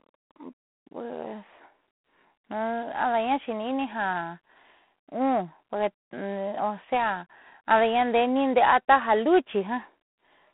Pues ada'aña xeeni'ini ja un osea ndeniinde'eataja luchi ja